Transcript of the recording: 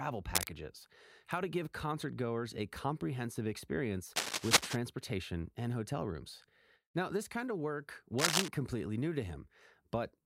packages how to give concert goers a comprehensive experience with transportation and hotel rooms. Now, this kind of work wasn't completely new to him. But